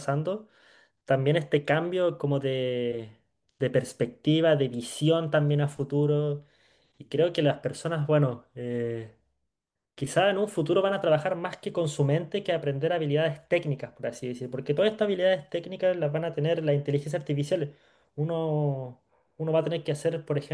pasando. También este cambio como de, de perspectiva, de visión también a futuro. Y creo que las personas, bueno, eh, quizá en un futuro van a trabajar más que con su mente que aprender habilidades técnicas, por así decir. Porque todas estas habilidades técnicas las van a tener la inteligencia artificial. Uno, uno va a tener que hacer, por